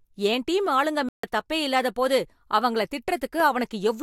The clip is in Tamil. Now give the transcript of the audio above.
என் டீம் ஆளுங்க தப்பே இல்லாத போது, அவங்கள திட்டுறதுக்கு அவனுக்கு எவ்ளோ